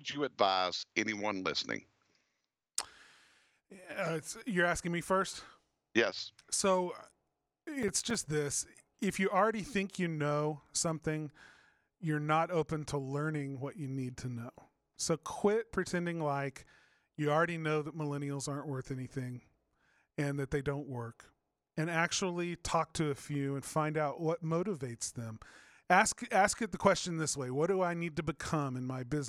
you advise anyone listening? Uh, you're asking me first? Yes. So it's just this if you already think you know something, you're not open to learning what you need to know. So quit pretending like you already know that millennials aren't worth anything and that they don't work. And actually talk to a few and find out what motivates them. Ask ask it the question this way, what do I need to become in my business